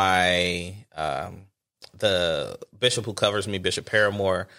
my um, the bishop who covers me, Bishop Paramore,